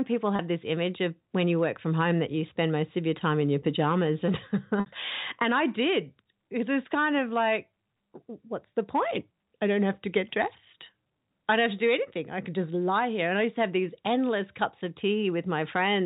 people have this image of when you work from home that you spend most of your time in your pajamas and and I did. It was kind of like what's the point? I don't have to get dressed. I don't have to do anything. I could just lie here. And I used to have these endless cups of tea with my friends